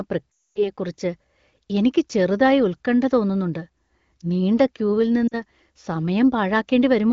പ്രക്രിയയെക്കുറിച്ച് എനിക്ക് ചെറുതായി ഉത്കണ്ഠ തോന്നുന്നുണ്ട്; നീണ്ട ക്യൂവിൽ നിന്ന് സമയം പാഴാക്കേണ്ടി വരുമോ?